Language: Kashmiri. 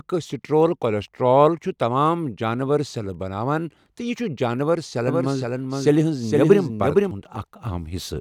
اَکھ سٹرول کولیسٹرول چھُ تمام جانور سؠلہٕ بَناوَن تہٕ یہِ چھُ جانور سؠلَن مَنٛز سؠلہِ ہٕنٛز نؠبرِم پَرت ہُنٛد اَکھ اَہَم حِصہٕ.